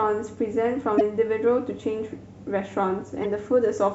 present from individual to chain restaurants and the food is